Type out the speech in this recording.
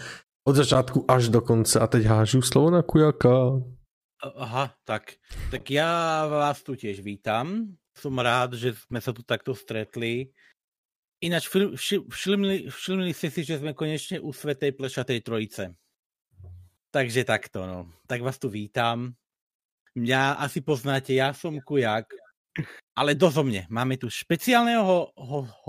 Od začátku až do konce. A teď hážu slovo na Kujaka. Aha, tak. Tak já vás tu těž vítám. Jsem rád, že jsme se tu takto stretli Ináč všimli, všimli si si, že jsme konečně u svetej plešatej trojice. Takže takto, no. Tak vás tu vítám. Mě asi poznáte, já jsem Kujak, ale dozomně. Máme tu špeciálneho ho, ho,